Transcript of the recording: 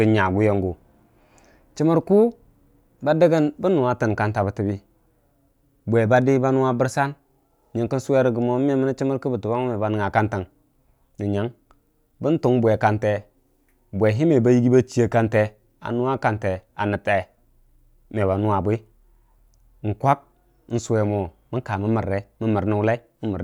gən nyaguwiyan guu chəmər ku ba dəgən bən nuwatən kanta bətəbə, bwe ba də ba nuwa bərsan nyanlke swerəgə, bən tung bwe kante me ba yiggi chu a nuwa rə nətte me ba nuwa bwi n'kwag n'swe wo ka mən mənre.